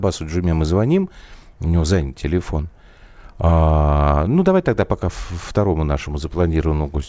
Аббасу Джуме мы звоним, у него занят телефон – а, ну, давай тогда пока второму нашему запланированному гостю,